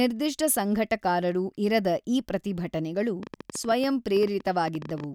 ನಿರ್ದಿಷ್ಟ ಸಂಘಟಕರಾರೂ ಇರದ ಈ ಪ್ರತಿಭಟನೆಗಳು ಸ್ವಯಂಪ್ರೇರಿತವಾಗಿದ್ದವು.